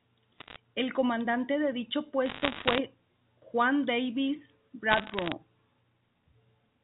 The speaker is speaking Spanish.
El comandante de dicho puesto fue Juan Davis Bradburn.